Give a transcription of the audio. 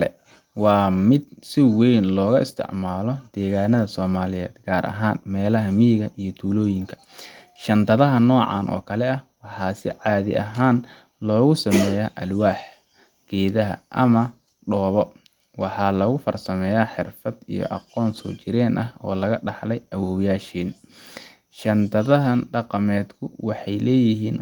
waa mid si weyn looga isticmaalo deegaanada Soomaaliyeed, gaar ahaan meelaha miyiga iyo tuulooyinka. Shandadaha noocan oo kale ah waxaa si caadi ah loogu sameeyaa alwaax, geedaha, ama dhoobo, waxaana lagu farsameeyaa xirfad iyo aqoon soo jireen ah oo laga dhaxlay awoowayaasheen. Shandadaha dhaqameedku waxay leeyihiin